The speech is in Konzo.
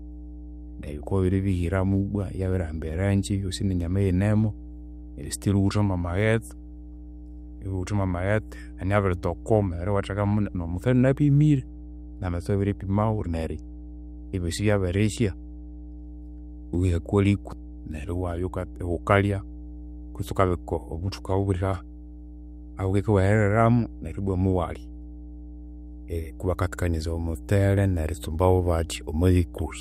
Neryo ghukabya wabiribihiramu ibwa yabirihamba eranji nenyama iyinemu, neryo still iwithamu amaghestse. Iwuthamu amaghetse inabiritokoma, nomutsele inanapimire namaghetse iwabiripimaghu. Neryo ebyosi byabirihya, iwiha okwaliko neryo iwabya ighukalya kwitsi ighukabika erihika obuthuku obweriramu neribwa imuwalya. Kubakatakanizaya omutsele neritsumbaghu bathya omwabikuhi.